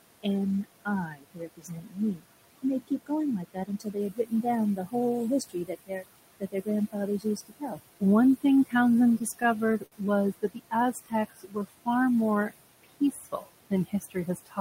ni to represent ni. And they'd keep going like that until they had written down the whole history that their that their grandfathers used to tell. One thing Townsend discovered was that the Aztecs were far more peaceful than history has taught us,